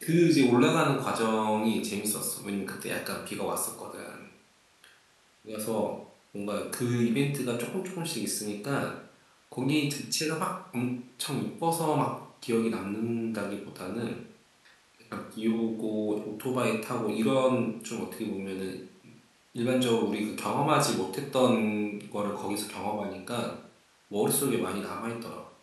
그 이제 올라가는 과정이 재밌었어. 왜냐면 그때 약간 비가 왔었거든. 그래서 뭔가 그 이벤트가 조금 조금씩 있으니까 거기 자체가 막 엄청 이뻐서 막 기억이 남는다기보다는 약간 비 오고 오토바이 타고 이런 좀 어떻게 보면은 일반적으로 우리가 경험하지 못했던 거를 거기서 경험하니까 머릿속에 많이 남아있더라고.